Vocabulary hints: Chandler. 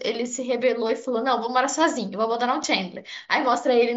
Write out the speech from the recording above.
ele se rebelou e falou: Não, vou morar sozinho, vou abandonar o Chandler. Aí mostra ele indo